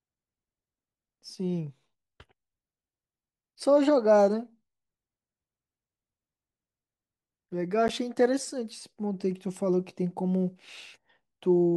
Sim. Só jogar, né? Legal, achei interessante esse ponto aí que tu falou que tem como tu